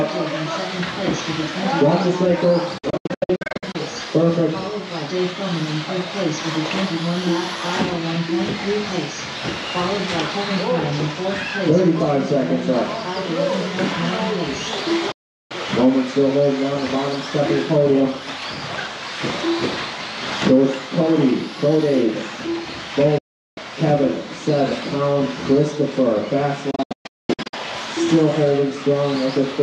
Watch the cycle. Watch the tape. Perfect. Followed by Dave in third place with a 21 lap pace. Followed by Kevin in fourth place. 35 seconds left. Bowman still holding on the bottom step of the podium. George Cody, Cody, Bowman, Kevin, Seth, Tom, Christopher, Fast still holding strong at the